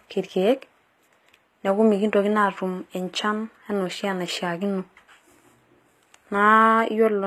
ilkiek niaku mikintoki naa aatum enchan enaa enaishiakino. Naa yiolo